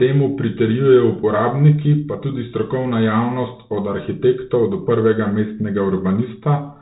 Temu pritrjujejo uporabniki pa tudi strokovna javnost od arhitektov do prvega mestnega urbanista,